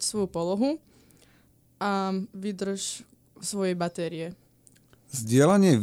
svoju polohu a vydrž svojej batérie. Zdieľanie